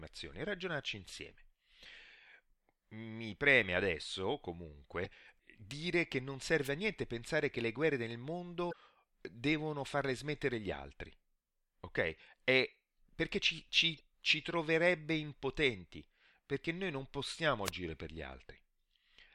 affermazioni e ragionarci insieme. Mi preme adesso, comunque, dire che non serve a niente pensare che le guerre nel mondo devono farle smettere gli altri, ok? E perché ci, ci, ci troverebbe impotenti, perché noi non possiamo agire per gli altri.